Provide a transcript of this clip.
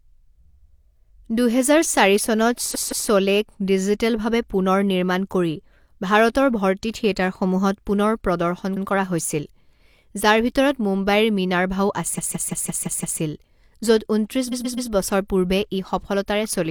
দুহেজাৰ চাৰি চনত শ্বোলেক ডিজিটেলভাৱে পুনৰ নিৰ্মাণ কৰি ভাৰতৰ ভৰ্তি থিয়েটাৰসমূহত পুনৰ প্ৰদৰ্শন কৰা হৈছিল যাৰ ভিতৰত মুম্বাইৰ মিনাৰ্ভাও আছিল য'ত ঊনত্ৰিছ বছৰ পূৰ্বে ই সফলতাৰে